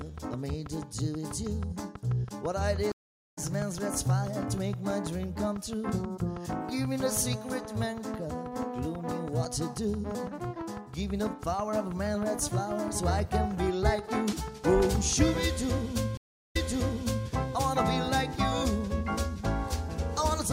I made a deal with you. What I desire is man's red fire to make my dream come true. Give me the secret mancub, clue me what to do. Give me the power of man red flower so I can be like you. Oh, me too. I wanna be like you. I wanna